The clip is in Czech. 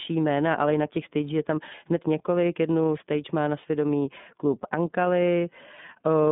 jména, ale jinak těch stage je tam hned několik. Jednu stage má na svědomí klub Ankaly,